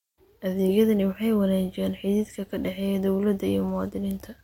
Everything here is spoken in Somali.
Adeegyadani waxay wanaajiyaan xidhiidhka ka dhexeeya dawladda iyo muwaadiniinta.